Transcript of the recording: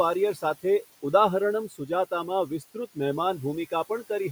વારિયર સાથે 'ઉદાહરણમ સુજાતા' માં વિસ્તૃત મહેમાન ભૂમિકા પણ કરી